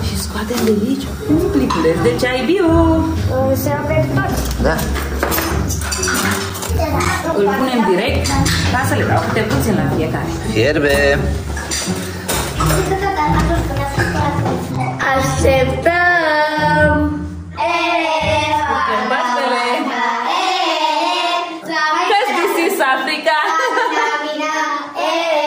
Și scoate de aici un pliculeț de ceai bio. Se apet Da. Îl punem direct ca să le dau câte puțin la fiecare. Fierbe! Așteptăm!